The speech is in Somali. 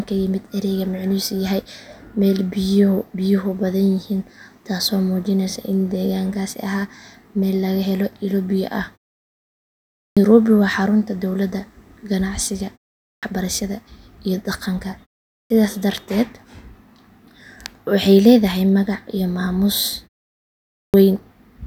ka yimid eray macnihiisu yahay meel biyuhu badan yihiin taasoo muujinaysa in deegaankaasi ahaa meel laga helo ilo biyo ah. Nairobi waa xarunta dowladda, ganacsiga, waxbarashada iyo dhaqanka sidaas darteed waxay leedahay magac iyo maamuus weyn.